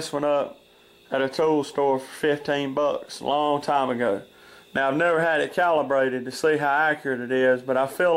one up at a tool store for 15 bucks a long time ago. Now I've never had it calibrated to see how accurate it is, but I feel